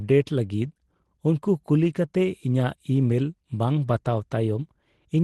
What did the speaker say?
update ᱞᱟᱹᱜᱤᱫ ᱩᱱᱠᱩ ᱠᱩᱞᱤ ᱠᱟᱛᱮ ᱤᱧᱟᱹᱜ ᱤᱼᱢᱮᱞ ᱵᱟᱝ ᱵᱟᱛᱟᱣ ᱛᱟᱭᱚᱢ